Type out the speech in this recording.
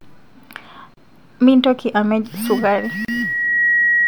Mintoki amej sukari